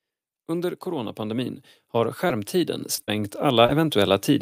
Under coronapandemin har skärmtiden sprängt alla eventuella tidigare